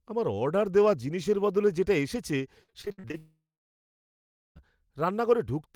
আমার অর্ডার দেওয়া জিনিসের বদলে যেটা এসেছে সেটা দেখে রান্নাঘরে ঢুকতেই